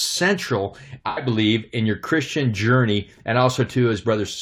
essential crucial, believe, in your Christian journey and also to as brothers and